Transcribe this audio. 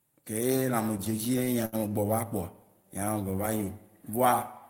Keye lãme dze edzi ye nyea me gbɔ va kpoa, nyea nye me gba va yio. Vɔa